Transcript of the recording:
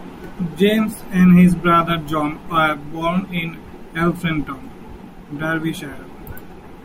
James and his brother John were born in Alfreton, Derbyshire.